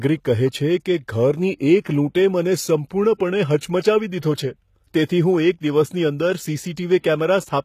નાગરિક કહે છે કે, ઘરની એક લૂંટે મને સંપૂર્ણપણે હચમચાવી દીધો છે, તેથી હું એક દિવસની અંદર સીસીટીવી કેમેરા સ્થાપિત